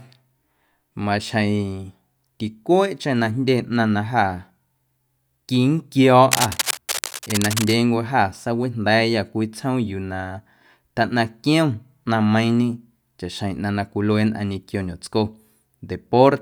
maxjeⁿ ticweeꞌcheⁿ na jndye ꞌnaⁿ na jâ quinquio̱o̱ꞌâ ee najndyeencwe jâ sawijnda̱a̱yâ cwii tsjoom yuu na tjaꞌnaⁿ quiom ꞌnaⁿꞌmeiiⁿñe chaꞌxjeⁿ ꞌnaⁿ na cwilue nnꞌaⁿ ñequio ñomtsco deportes